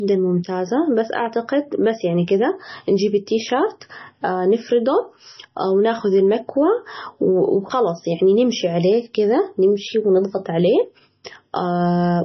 ممتازة، بس أعتقد، بس يعني كذا نجيب التيشيرت نفرده، وناخذ المكوى، وخلاص يعني نمشي عليه كذا، نمشي ونضغط عليه،